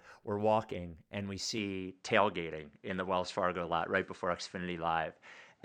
we're walking and we see tailgating in the wells fargo lot right before xfinity live